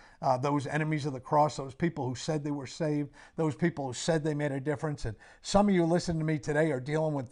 uh, those enemies of the cross, those people who said they were saved, those people who said they made a difference. And some of you listening to me today are dealing with